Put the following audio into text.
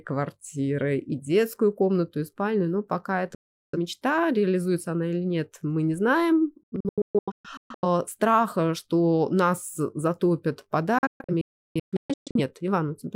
квартиры и детскую комнату, и спальню, но пока это мечта, реализуется она или нет, мы не знаем, но э, страха, что нас затопят подарками, ну, вот у меня лично нет. Иван, у тебя